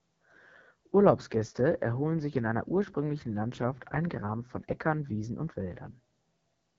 Urlaubsgäste erholen sich in einer ursprünglichen Landschaft, eingerahmt von Äckern, Wiesen und Wäldern.